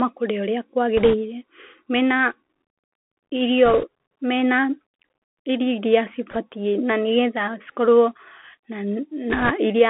makũre ũria kwagĩrĩire mena irio, mena irio iria cibatiĩ na nĩgetha cikorwo na